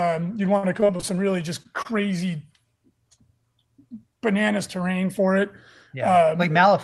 um, you'd want to come up with some really just crazy bananas terrain for it. Yeah, um, like Malifaux,